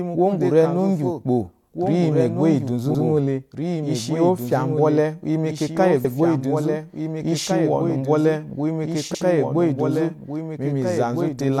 mu nekakanzo fo kuwo renu ukpo kiyi mu egbo iyi iduzu mole, ishi ɔfya bwole iyi mekaka iyi egbo iyi idunzu, ishi wɔnu bwɔle uyi mekaka yi egbo iyi idanzu mi yizansu te la